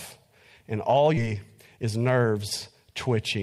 and all you see is nerves twitching.